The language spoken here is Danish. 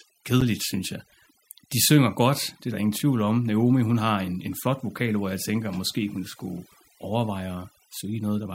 kedeligt, synes jeg. De synger godt, det er der ingen tvivl om. Naomi, hun har en, en flot vokal, hvor jeg tænker, måske hun skulle overveje at synge noget, der